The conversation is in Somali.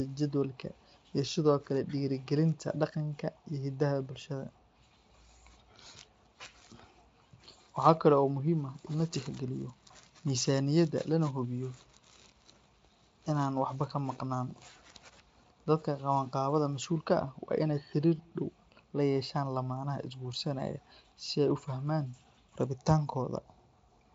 jadwalka iyo sidoo kale dhiirrigelinta dhaqanka iyo hiddaha bulshada. Waxaa kale oo muhiim ah in la tixgeliyo miisaaniyadda lana hubiyo in aan waxba ka maqnaan. Dadka qabanqaabada mas’uulka ka ah waa in ay xiriir dhow la yeeshaan lamaanaha is-guursanaya si ay u fahmaan rabitaankooda